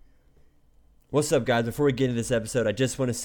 What's up, guys? Before we get into this episode, I just want to